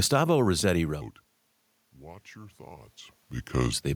Gustavo Rossetti wrote, Watch your thoughts because they